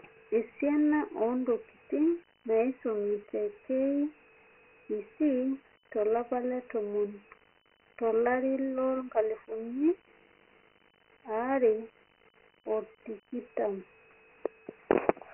Esiana oo ntokiting' naaisumi Te KEC to lapa le Tomon to olari loonkalifuni are ootikitam.